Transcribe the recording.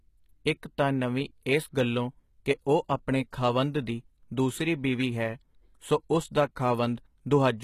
ਇਕ ਤਾਂ ਨਵੀਂ ਇਸ ਗੱਲੋਂ ਕਿ ਉਹ ਆਪਣੇ ਖ਼ਾਵੰਦ ਦੀ ਦੂਸਰੀ ਬੀਵੀ ਹੈ, ਸੋ ਉਸ ਦਾ ਖ਼ਾਵੰਦ ਦੁਹਾਜੂ”